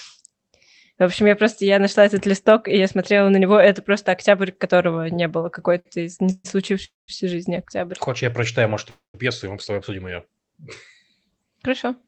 В общем, я просто, я нашла этот листок, и я смотрела на него, это просто октябрь, которого не было, какой-то из не случившейся жизни октябрь. Хочешь, я прочитаю, может, пьесу, и мы с тобой обсудим ее. Хорошо,